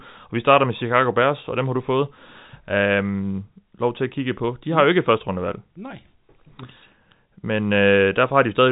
og vi starter med Chicago Bears, og dem har du fået øh, lov til at kigge på. De har jo mm. ikke første rundevalg. Nej. Men øh, derfor har de stadig